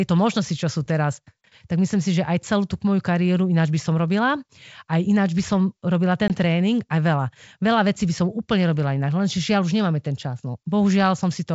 tieto možnosti, čo sú teraz, tak myslím si, že aj celú tú moju kariéru ináč by som robila, aj ináč by som robila ten tréning, aj veľa. Veľa vecí by som úplne robila ináč, len žiaľ už nemáme ten čas. No. Bohužiaľ som si